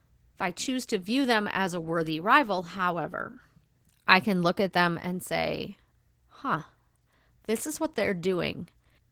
I choose to view them as a worthy rival, however, I can look at them and say, huh, this is what they're doing.